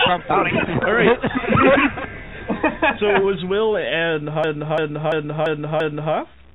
Alright. so it was Will and Huff?